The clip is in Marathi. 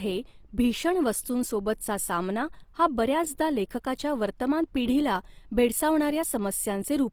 भीषण वस्तूंसोबतचा सामना हा बऱ्याचदा लेखकाच्या वर्तमान पिढीला भेडसावणाऱ्या समस्यांचे